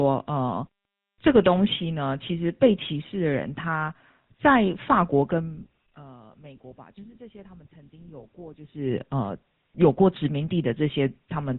说，呃。这个东西呢，其实被歧视的人，他在法国跟呃美国吧，就是这些他们曾经有过就是呃有过殖民地的这些他们